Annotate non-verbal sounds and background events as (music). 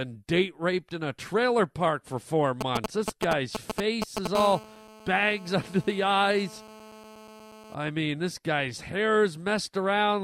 been date raped in a trailer park for 4 months. This guy's face is all bags (laughs) under the eyes. I mean, this guy's hair's messed around